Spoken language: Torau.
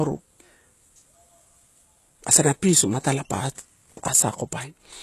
auru asa na pisu maatala pa asakopaina.